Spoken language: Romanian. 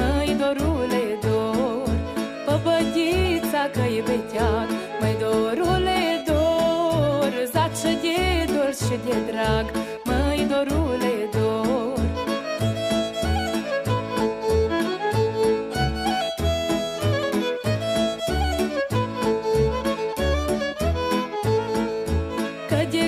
Mai dorule dor, pe bătița că e beteac Mai dorule dor, zac și de dor și de drag